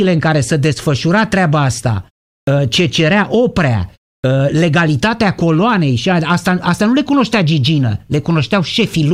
în care se desfășura treaba asta, ce cerea oprea, legalitatea coloanei și asta, asta nu le cunoștea Gigină, le cunoșteau șefii